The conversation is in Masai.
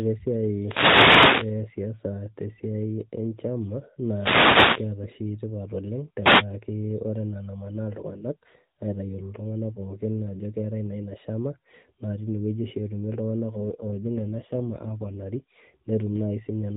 taa esiai e siasa te siai enchama naa keta tipat oleng tengaraki kore enaa naamana iltunganak aitayiolo iltunganak pooki ajo keatai naa inashama naa tenewueji oshi etumi iltunganak oojing ena shama aponari netum na naai sininye